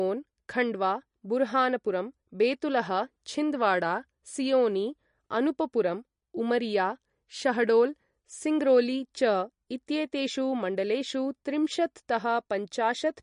खण्डवा, बुरहानपुरं, बेतुलः, छिन्दवाड़ा, सिओनी, अनूपपुरं, उमरिया, शहडोल्, सिङ्गरौली च इत्येतेषु मण्डलेषु त्रिंशत् तः पञ्चाशत्